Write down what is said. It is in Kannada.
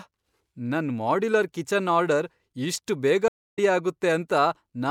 ನನ್ ಮಾಡ್ಯುಲರ್ ಕಿಚನ್ ಆರ್ಡರ್ ಇಷ್ಟ್ ಬೇಗ ರೆಡಿ ಆಗುತ್ತೆ ಅಂತ